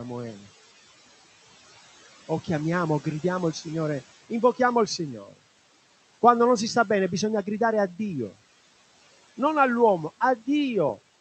Samuele. O chiamiamo, gridiamo il Signore, invochiamo il Signore. Quando non si sta bene bisogna gridare a Dio, non all'uomo, a Dio.